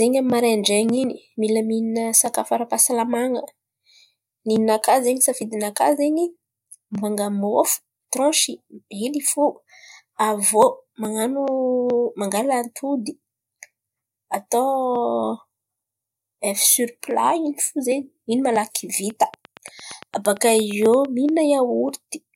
zen̈y amy ny maraindrain̈y in̈y, mila mihina sakafo ara-pahasalaman̈a. Ninakà zen̈y, safidinakà zen̈y mivànga môfo tronsì ely fo, avô man̈ano mangala antody atao œiof sior plà in̈y fo zen̈y, in̈y malaky vita abôkà eo mihina iaorty